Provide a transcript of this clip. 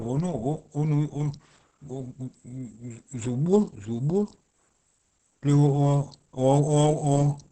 :mlor or no zon-duo: 'weh 'de or